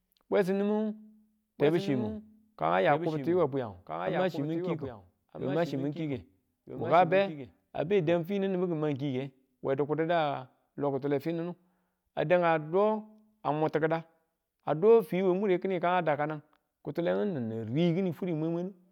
bwesimimu tebu chimu kan a ya kubti we bwiyang, a ma chimin kiku yo ma chimi kike waka a be a be dang fine nibu ki man kike, we dikududa lo kitule finunu a dang a do a muttu kida a do fi we mure kini kaan daka nang kitulengu nin nu ri kini furi mwamwenu